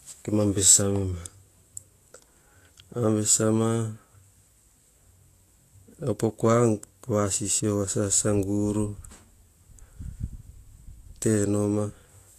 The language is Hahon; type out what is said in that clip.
kemam ambe sasa me ma. Ambe sasama, opo kua, va sisio va sasa, gur te noma,